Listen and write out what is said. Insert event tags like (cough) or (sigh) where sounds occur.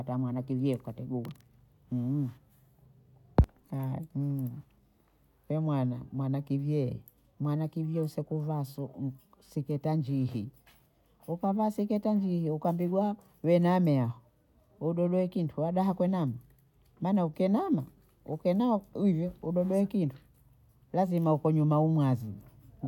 kupata mwana kivyee ukateguwa (hesitation) haya (hesitation) we mwana mwana kivyee, mwana kivyee usekuvaa (hesitation) su- si- siketa njihi, we ukavaa siketa njihi ukapigwa wenahamea hudobwowe kintu wadaha kuinama (hesitation) maana ukiinama (hesitation) ukina hivi hudobwowe kintu lazima huko nyuma umwazi,